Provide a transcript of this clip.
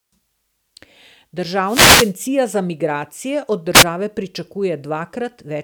Državna agencija za migracije od države pričakuje dvakrat